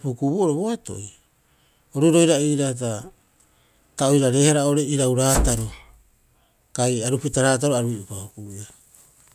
hukubuu'oro boatoi, oru roira iiraa ta, ta oirareehara oo'ore irau raataro kai arupita raataro a rui'uropa hukuiia.